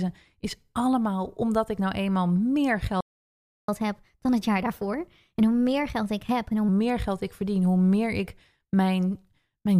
Is allemaal omdat ik nou eenmaal meer geld heb dan het jaar daarvoor. En hoe meer geld ik heb en hoe meer geld ik verdien, hoe meer ik mijn mijn